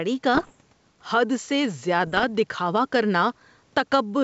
کا حد سے زیادہ دکھاوا کرنا تکبر